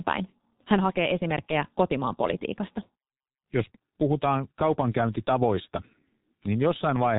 Hän hakee esimerkkejä kotimaan politiikasta. Jos puhutaan kaupankäyntitavoista, niin jossain